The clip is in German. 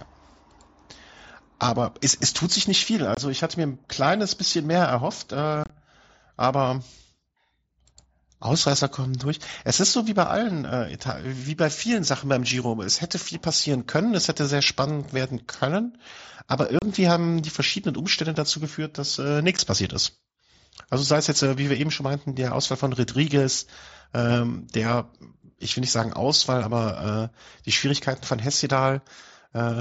Aber es, es tut sich nicht viel. Also ich hatte mir ein kleines bisschen mehr erhofft, äh, aber Ausreißer kommen durch. Es ist so wie bei allen, äh, wie bei vielen Sachen beim Giro. Es hätte viel passieren können, es hätte sehr spannend werden können, aber irgendwie haben die verschiedenen Umstände dazu geführt, dass äh, nichts passiert ist. Also sei es jetzt, äh, wie wir eben schon meinten, der Ausfall von Rodriguez, ähm, der, ich will nicht sagen Ausfall, aber äh, die Schwierigkeiten von Hessidal, äh,